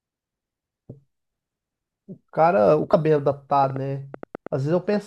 cara, o bem adaptado, né? Às vezes eu pensei,